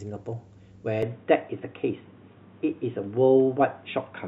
Singapore where that is the case it is a worldwide shortcoming